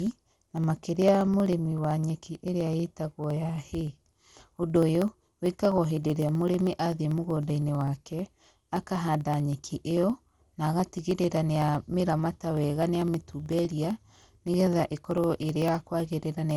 na makĩria mũrĩmi wa nyeki ĩrĩa ĩtagwo ya hay. Ũndũ ũyũ, wĩkagwo hĩndĩ ĩrĩa mũrĩmi athiĩ mũgũnda-inĩ wake, akahanda nyeki ĩyo, na agatigĩrĩra nĩ amĩramata wega nĩ amĩtumberia nĩgetha ĩkorwo ĩrĩ ya kwagĩrĩra na